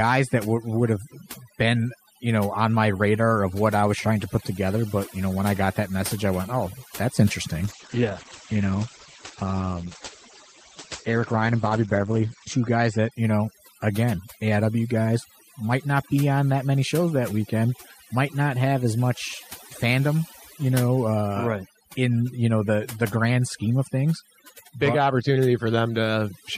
guys that w- would have been you know on my radar of what I was trying to put together. But you know when I got that message, I went, "Oh, that's interesting." Yeah, you know, um, Eric Ryan and Bobby Beverly, two guys that you know again AIW guys might not be on that many shows that weekend, might not have as much fandom, you know, uh, right in you know the the grand scheme of things big but, opportunity for them to